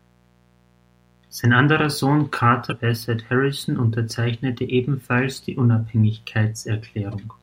Sein anderer Sohn Carter Bassett Harrison unterzeichnete ebenfalls die Unabhängigkeitserklärung.